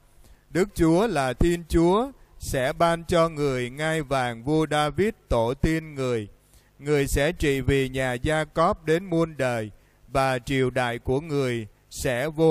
Đức Chúa là Thiên Chúa sẽ ban cho người ngai vàng vua David tổ tiên người. Người sẽ trị vì nhà Gia Cóp đến muôn đời và triều đại của người sẽ vô